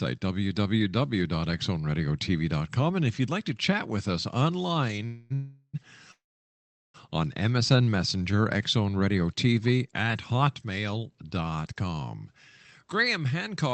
www.xzoneradiotv.com. And if you'd like to chat with us online on MSN Messenger, Exxon at hotmail.com. Graham Hancock